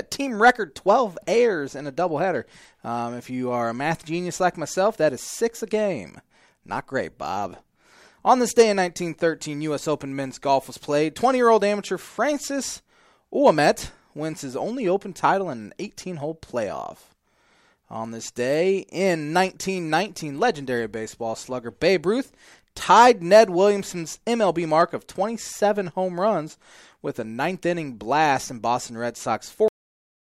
team record 12 errors in a doubleheader. Um, if you are a math genius like myself, that is six a game. Not great, Bob. On this day in 1913, U.S. Open men's golf was played. 20 year old amateur Francis Ouimet wins his only Open title in an 18 hole playoff. On this day in 1919, legendary baseball slugger Babe Ruth tied Ned Williamson's MLB mark of 27 home runs with a ninth inning blast in Boston Red Sox 4